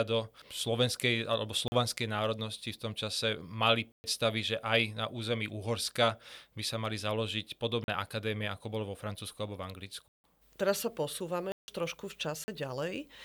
do slovenskej alebo slovanskej národnosti v tom čase mali predstavy, že aj na území Uhorska by sa mali založiť podobné akadémie, ako bolo vo Francúzsku alebo v Anglicku. Teraz sa posúvame trošku v čase ďalej.